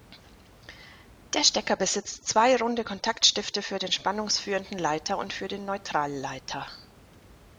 Der Stecker besitzt zwei runde Kontaktstifte für den spannungsführenden Leiter und für den Neutralleiter.